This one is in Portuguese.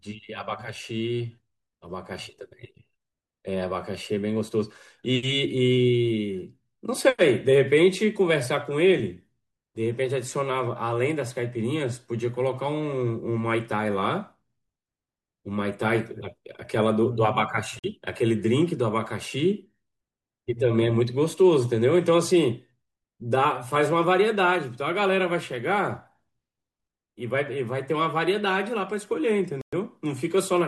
De abacaxi. Abacaxi também. É, abacaxi é bem gostoso. E, e e- não sei, de repente conversar com ele. De repente adicionava, além das caipirinhas, podia colocar um, um Muay Thai lá. O Mai Tai, a- aquela do, do abacaxi, aquele drink do abacaxi, que também é muito gostoso, entendeu? Então, assim, dá, faz uma variedade. Então a galera vai chegar e vai, e vai ter uma variedade lá para escolher, entendeu? Não fica só na